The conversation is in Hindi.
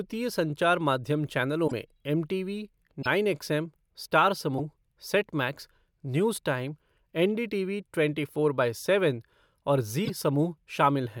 विद्युतीय संचार माध्यम चैनलों में एमटीवी, नाइन एक्सएम, स्टार समूह, set max, news time, NDTV twenty four by seven और ज़ी समूह शामिल